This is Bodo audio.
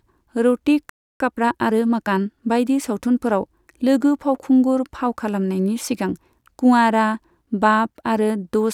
रोटी कपड़ा आरो मकान बायदि सावथुनफोराव लोगो फावखुंगुर फाव खालामनायनि सिगां कुवारा, बाप आरो दोस्त